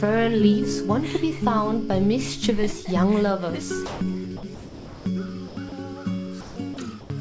fern leaves want to be found by mischievous young lovers.